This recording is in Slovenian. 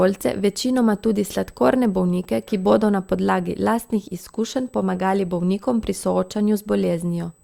večinoma tudi sladkorne bolnike, ki bodo na podlagi lastnih izkušenj pomagali bolnikom pri soočanju z boleznijo.